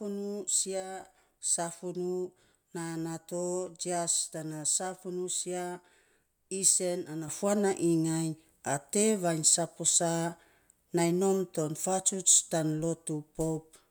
safunuu sia naa nato jias, tana safunuu, sia, isen ana fuan na ingain y, a tee vainy saposa nai nom ton fatsuts tan lotu pop